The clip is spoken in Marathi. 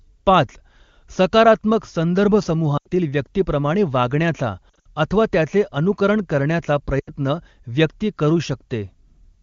पाच सकारात्मक संदर्भसमूहातील व्यक्तीप्रमाणे वागण्याचा अथवा त्याचे अनुकरण करण्याचा प्रयत्न व्यक्ती करू शकते